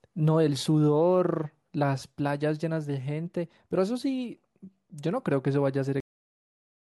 No, el sudor, las playas llenas de gente, pero eso sí, yo no creo que eso vaya a ser